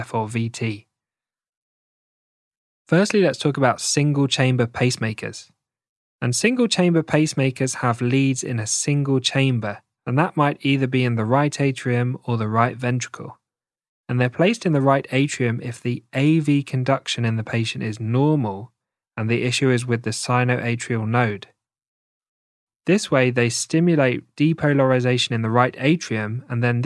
or VT. Firstly, let's talk about single chamber pacemakers. And single chamber pacemakers have leads in a single chamber, and that might either be in the right atrium or the right ventricle. And they're placed in the right atrium if the AV conduction in the patient is normal and the issue is with the sinoatrial node. This way, they stimulate depolarization in the right atrium, and then